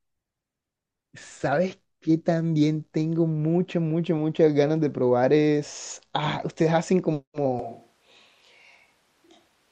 ¿Sabes qué también tengo mucho, mucho, muchas ganas de probar es... Ah, ustedes hacen como,